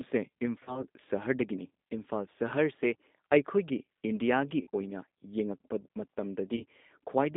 ꯌꯨꯝꯁꯦ ꯏꯝꯐꯥꯜ ꯁꯍꯔꯗꯒꯤꯅꯤ ꯏꯝꯐꯥꯜ ꯁꯍꯔꯁꯦ ꯑꯩꯈꯣꯏꯒꯤ ꯏꯟꯗꯤꯌꯥꯒꯤ ꯑꯣꯏꯅ ꯌꯦꯡꯉꯛꯄ ꯃꯇꯝꯗꯗꯤ ꯈ꯭ꯋꯥꯏꯗꯒꯤ